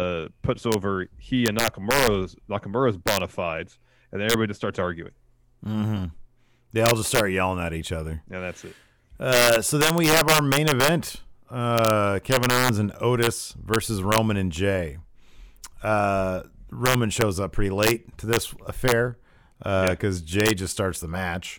uh, puts over he and Nakamura's Nakamura's bona fides, and then everybody just starts arguing. Mm-hmm. They all just start yelling at each other. Yeah, that's it. Uh, so then we have our main event: uh, Kevin Owens and Otis versus Roman and Jey. Uh, Roman shows up pretty late to this affair because uh, yeah. Jey just starts the match.